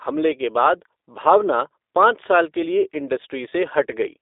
हमले के बाद भावना पाँच साल के लिए इंडस्ट्री से हट गई।